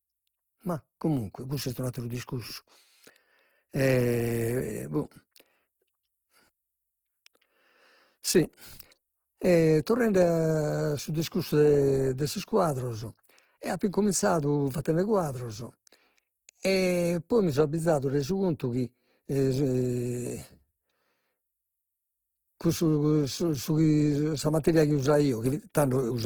ma comunque cussu est un'atteru discursu boh, si, e torrende a su discursu de de sos quadros eo apo incominzadu fatende quadros e poi mi so abbizadu, resu contu chi cussu su su chi sa materia chi usaio chi fit tando